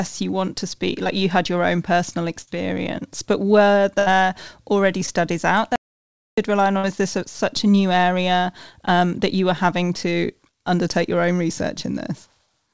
guess you want to speak like you had your own personal experience, but were there already studies out there could rely on, or is this such a new area um, that you were having to undertake your own research in this?